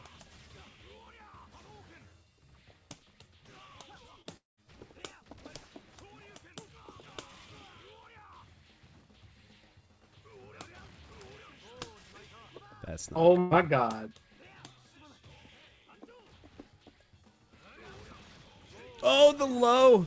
That's not Oh good. my god. the low.